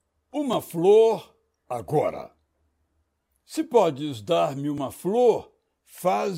Uma flor agora. Se podes dar-me uma flor, faze-o